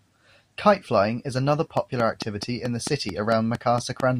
Kite flying is another popular activity in the city around Makar Sakranti.